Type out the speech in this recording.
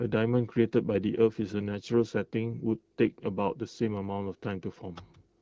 A diamond created by the earth is A natural setting would take about the same amount of time to form